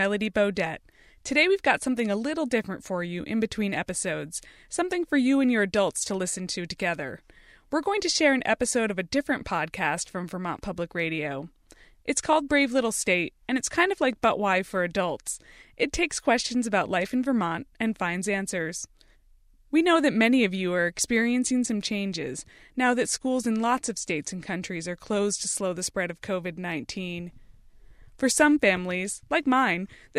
Melody Bodette. Today we've got something a little different for you in between episodes, something for you and your adults to listen to together. We're going to share an episode of a different podcast from Vermont Public Radio. It's called Brave Little State, and it's kind of like But Why for adults. It takes questions about life in Vermont and finds answers. We know that many of you are experiencing some changes now that schools in lots of states and countries are closed to slow the spread of COVID 19. For some families, like mine,